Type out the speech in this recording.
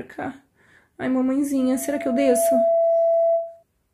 cá. Ai, mamãezinha, será que eu desço?